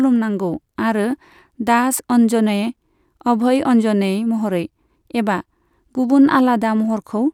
खुलुम नांगौ आरो दास अन्जनेय, अभय अन्जनेय महरै, एबा गुबुन आलादा महरखौ